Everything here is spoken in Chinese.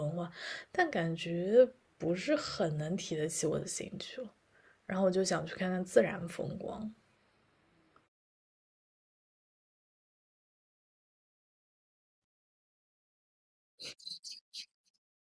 化，但感觉不是很能提得起我的兴趣了。然后我就想去看看自然风光。